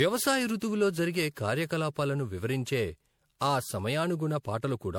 వ్యవసాయ ఋతువులో జరిగే కార్యకలాపాలను వివరించే ఆ సమయానుగుణ పాటలు కూడా